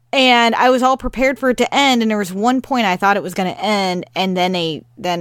and i was all prepared for it to end and there was one point i thought it was going to end and then a then